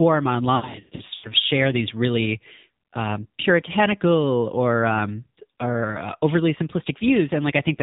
swarm online and to sort of share these really um puritanical or um or uh, overly simplistic views and like I think